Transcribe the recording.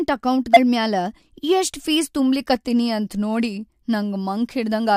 ಅಕೌಂಟ್ಗಳ್‌ ಮ್ಯಾಲ ಎಷ್ಟ್‌ ಫೀಸ್‌ ತುಂಬ್ಲಿಕತ್ತೀನಿ ಅಂತ್ ನೋಡಿ‌ ನಂಗ್ ಮಂಕ್ ಹಿಡದ್ಹಂಗಾಗ್ಯಾದ.